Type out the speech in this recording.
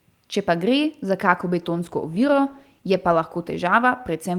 Če pa gre za kako betonsko oviro, je pa lahko težava predvsem